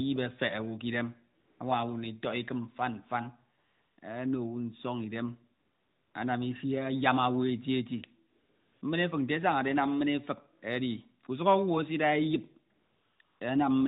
iyip efehe owu k'idem. anwam owu nditak ikin mfan mfan. ono owu nsan idem, anem isi anyana owu eti eti mmin efik nte esanade enam mmin ofak edi usuk owu esida eyip enam mmin.